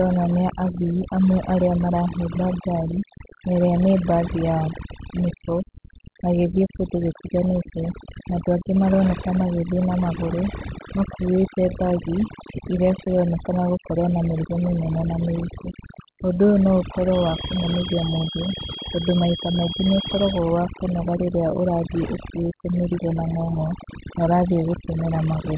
ũronania athii amwe arĩa marahaimba ngari ne ĩrĩa nĩ mbathi ya NIKO magĩthiĩ kũndũ gũtiganĩte na andũ angĩ maronekana magĩthiĩ na magũrũ makuĩte mbagi iria cironekana gũkorwo na mĩrigo mĩnene na mĩritũ. Ũndũ ũyũ no ũkorwo wa kũnogithia mũndũ, tondũ maita maingĩ nĩ ũkoragwo wa kũnoga rĩrĩa ũrathiĩ ũkuĩte mĩrigo na ng'ong'o no ũrathiĩ gũtũmĩra magũrũ.